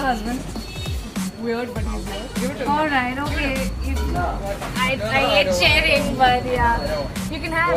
husband. Weird, but he's weird. Give it to Alright, okay. If, I, I hate sharing, but yeah. You can have,